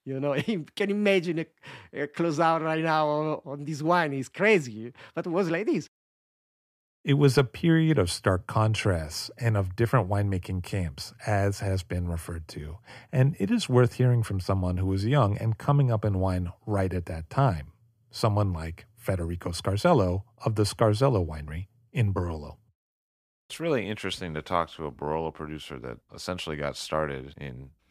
You know, you can imagine a, a close out right now on, on this wine is crazy, but it was like this. It was a period of stark contrasts and of different winemaking camps, as has been referred to, and it is worth hearing from someone who was young and coming up in wine right at that time, someone like Federico Scarzello of the Scarzello Winery in Barolo. It's really interesting to talk to a Barolo producer that essentially got started in